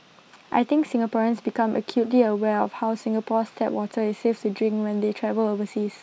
I think Singaporeans become acutely aware of how Singapore's tap water is safes to drink when they travel overseas